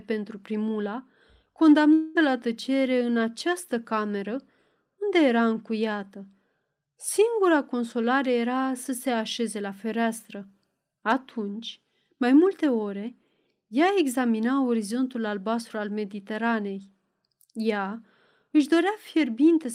pentru primula, condamnată la tăcere în această cameră unde era încuiată. Singura consolare era să se așeze la fereastră. Atunci, mai multe ore, ea examina orizontul albastru al Mediteranei. Ea își dorea fierbinte